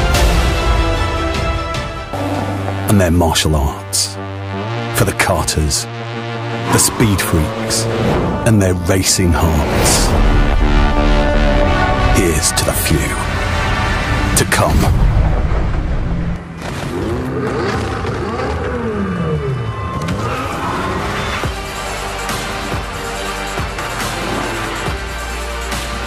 and their martial arts. For the karters, the speed freaks, and their racing hearts. Here's to the few to come.